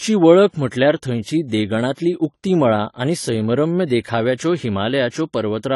वळख म्हटल्यार थंयचीं देंगणांतलीं उक्ती मळां आनी सैमरम्य देखाव्याच्यो हिमालयाच्यो पर्वतरांको.